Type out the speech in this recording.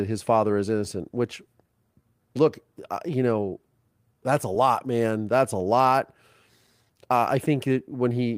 that his father is innocent, which, look, uh, you know, that's a lot, man. That's a lot. Uh, I think it, when he